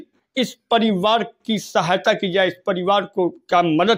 इस परिवार की सहायता की जाए इस परिवार को का मदद